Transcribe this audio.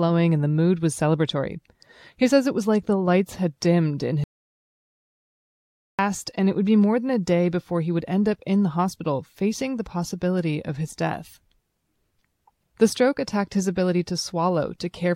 flowing and the mood was celebratory. He says it was like the lights had dimmed in his passed, and it would be more than a day before he would end up in the hospital facing the possibility of his death. The stroke attacked his ability to swallow, to care